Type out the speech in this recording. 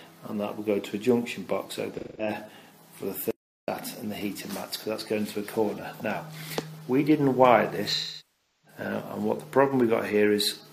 and that will go to a junction box over there for the thermostat and the heating mats because that's going to a corner now we didn't wire this uh, and what the problem we got here is